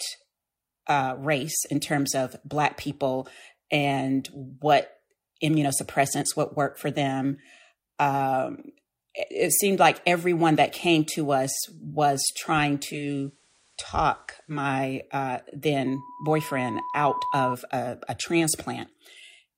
uh, race in terms of Black people and what immunosuppressants would work for them. Um, it seemed like everyone that came to us was trying to talk my uh, then boyfriend out of a, a, transplant.